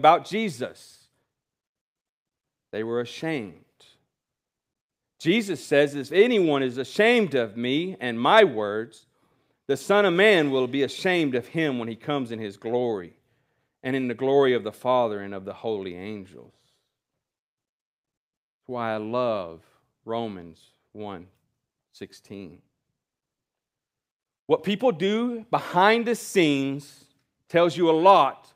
about Jesus. They were ashamed. Jesus says, If anyone is ashamed of me and my words, the Son of Man will be ashamed of him when he comes in his glory and in the glory of the Father and of the holy angels. That's why I love Romans 1 16. What people do behind the scenes tells you a lot